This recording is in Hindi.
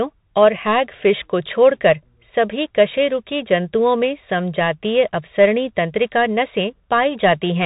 और हैगफ़िश को छोड़कर सभी कशेरुकी जंतुओं में समजातीय अपसरणी तंत्रिका नसें पाई जाती